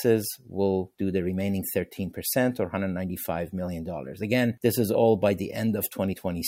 services will do the remaining 13% or $195 million. Again, this is all by the end of 2026,